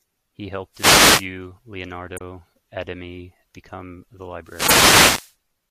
He helped his nephew Lionardo Adami become the librarian.